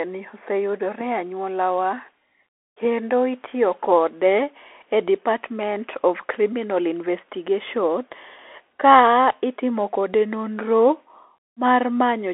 ni oseyudore e anyuolawa. Kendo itiyokode e department of criminal investigation ka itimo kode nonro mar manyo